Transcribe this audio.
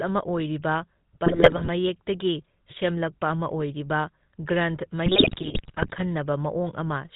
ꯑꯃ ꯑꯣꯏꯔꯤꯕ ꯄꯜꯂꯕ ꯃꯌꯦꯛꯇꯒꯤ ꯁꯦꯝꯂꯛꯄ ꯑꯃ ꯑꯣꯏꯔꯤꯕ ꯒ꯭ꯔꯟꯊ ꯃꯌꯦꯛꯀꯤ ꯑꯈꯟꯅꯕ ꯃꯑꯣꯡ ꯑꯃ